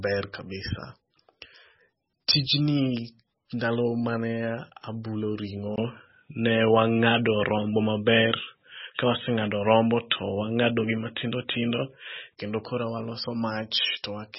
maber kabisa, tijni ndalo mane abulo ring'o ne wang'ado rombo maber, kawaseng'ado rombo to wang'adogi matindo tindo kendo koro waloso mach to